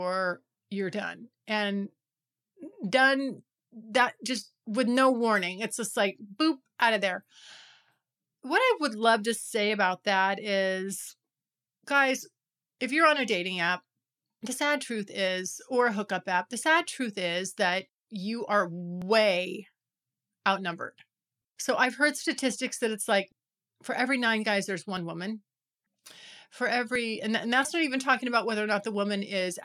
or you're done. And done that just with no warning. It's just like boop out of there. What I would love to say about that is, guys, if you're on a dating app, the sad truth is, or a hookup app, the sad truth is that you are way outnumbered. So I've heard statistics that it's like for every nine guys, there's one woman. For every, and, th- and that's not even talking about whether or not the woman is